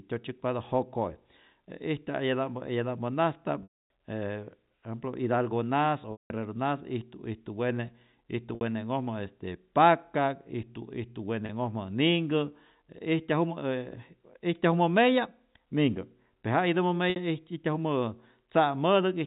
tyotzyäkpatä joko'i, e ijtyaj eyata'mpä eyata'mpä nasta'p je por ejemplo idalgo nas o guerreru nas ijtu ijtu wene, ijtu wene'nhojmä este paka'k, ijtu ijtu wene'nhojmä ninhkä, e ijtyajumä e ijtyajumä meya' ninhkä, pe ja' itämä meya' ij ijtyajumä tza'mätäk,